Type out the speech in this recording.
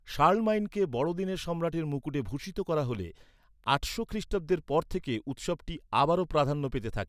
শার্লমাইনকে বড়দিনে সম্রাটের মুকুটে ভূষিত করা হলে, আটশো খ্রিষ্টাব্দের পর থেকে উৎসবটি আবারও প্রাধান্য পেতে থাকে।